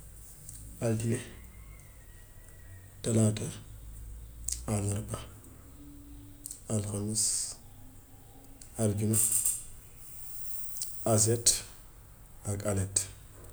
Altine, talaata, àllarba, alxames, arjuma, aseet ak aleet.